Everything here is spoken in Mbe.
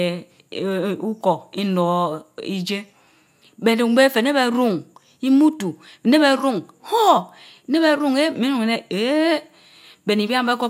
eeeh ukor, nnor ijie beh run beh feh neh beh nun imutu, neh beh num huh!, neh beh nun ye min nun eneh eeeh, beh nii bien, beh keh